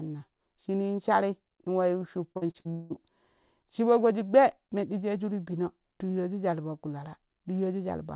shinii shari wayu shigpan chiɓoju chiibo goji gbee me ɗijjoju ti bino ti yuyoju jwal poo gulara ti yuyoju jwal po